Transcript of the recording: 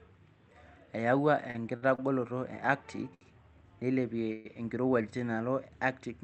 Eyau enkitagoloto e Arctic, nailepie enkirowuaj teinaalo e Atctic